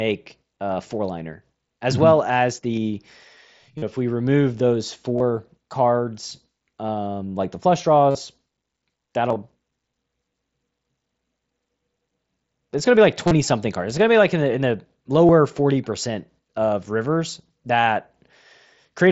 make a four liner, as mm-hmm. well as the you know, if we remove those four cards, um, like the flush draws, that'll it's going to be like 20 something cards. It's going to be like in the in the lower 40% of rivers that create